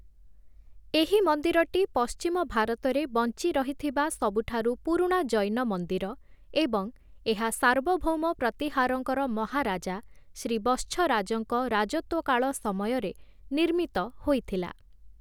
ଏହି ମନ୍ଦିରଟି ପଶ୍ଚିମ ଭାରତରେ ବଞ୍ଚି ରହିଥିବା ସବୁଠାରୁ ପୁରୁଣା ଜୈନ ମନ୍ଦିର, ଏବଂ ଏହା ସାର୍ବଭୌମ ପ୍ରତିହାରଙ୍କର ମହାରାଜା ଶ୍ରୀ ବତ୍ସରାଜଙ୍କ ରାଜତ୍ଵକାଳ ସମୟରେ ନିର୍ମିତ ହୋଇଥିଲା ।